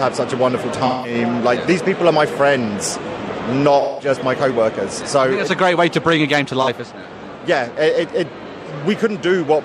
have such a wonderful time. Like, these people are my friends, not just my co workers. So, I think it's a great way to bring a game to life, isn't it? Yeah, it, it, it, we couldn't do what